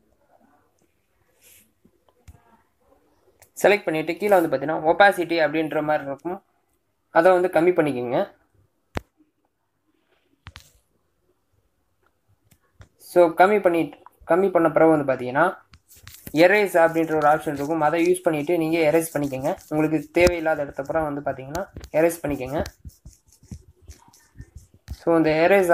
select பண்ணிவிட்டு கீழே வந்து பார்த்தீங்கன்னா ஒப்பாசிட்டி அப்படின்ற மாதிரி இருக்கும் அதை வந்து கம்மி பண்ணிக்கோங்க ஸோ கம்மி பண்ணிட்டு கம்மி பண்ண பிறகு வந்து பார்த்தீங்கன்னா எரேஸ் அப்படின்ற ஒரு ஆப்ஷன் இருக்கும் அதை யூஸ் பண்ணிவிட்டு நீங்கள் எரேஸ் பண்ணிக்கோங்க உங்களுக்கு தேவையில்லாத இடத்தப்புறம் வந்து பார்த்தீங்கன்னா எரேஸ் பண்ணிக்கோங்க ஸோ இந்த எரேஸ்